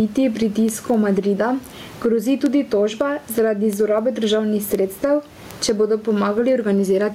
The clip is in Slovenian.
pritiskom Madrida, grozi tudi tožba zaradi zlorabe državnih sredstev, če bodo pomagali organizirati